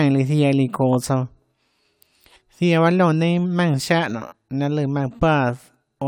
lùã ziaã lùã çoå tsouã ziaã bahâ liónã neinâ jmaùnã siáhã nonê lahê lùã maùnã páãs oå